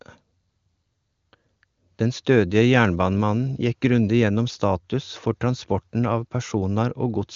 Den stødige jernbanemannen gjekk grundig gjennom status for transporten av personar og gods